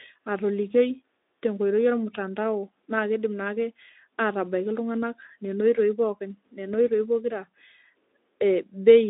atolikioi tenkoitoi ormutandao naa kidim naake atabaiki iltunganak neno oitoi pookin, neno oitoi pokira e bei